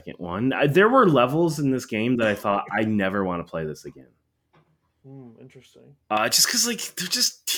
one. there were levels in this game that I thought I never want to play this again. Mm, interesting. Uh, just because like they're just